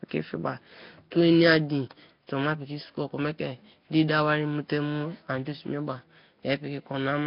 piki fi ba; tuo mai din tuo na piki schold, oki me ke diri dawo wari mu te mu an ju sme ba, yer piki ken na-a mu,